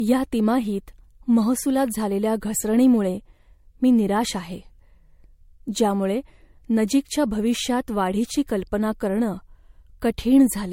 या तिमाहीत महसुलात झालेल्या घसरणीमुळे मी निराश आहे, ज्यामुळे नजीकच्या भविष्यात वाढीची कल्पना करणं कठीण झाले